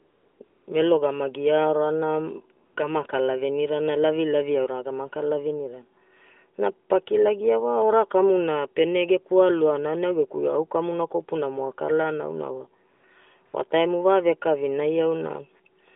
Melo gama giaaorana, gama kalavenirana, lavilavi aura gama kalavenirana, na pakilagiawa, ora kamuna pene geku aaluaona aonai au geku au kamuna kopunamo akalaana auna wa wataimu vavekavinai auna